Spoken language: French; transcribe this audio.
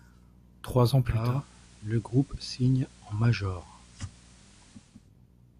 Trois ans plus tard, le groupe signe en major.